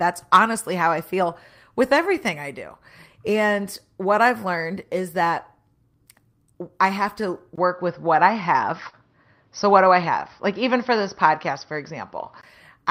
That's honestly how I feel with everything I do. And what I've learned is that I have to work with what I have so what do I have? Like even for this podcast, for example,